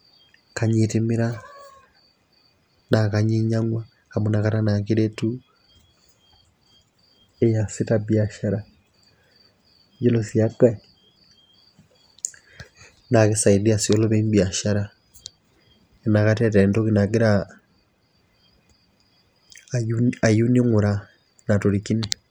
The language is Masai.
kainyioo itimira, naa kainyioo inyiang'ua amu inakata naa kiretu iyasita biashara, iyiolo sii enkae naa kisaidia sii olepeny biashara ata eeta entoki nayieu ning'uraa natorikine.